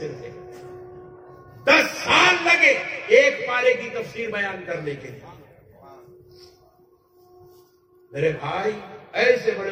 تھے دس سال لگے ایک پارے کی تفصیل بیان کرنے کے لیے میرے بھائی ایسے بڑے